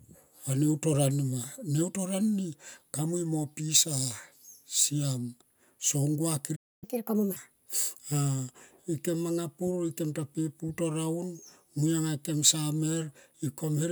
anima. Neutor ani kamui mo ne pisa siam song gua kirkir komuma ikem manga pur ikem ta pe e putor aun moi anga kem sa mer ikom herek